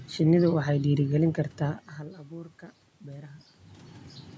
Shinnidu waxay dhiirigelin kartaa hal-abuurka beeraha.